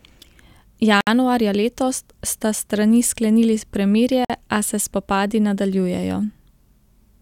Januarja letos sta strani sklenili premirje, a se spopadi nadaljujejo.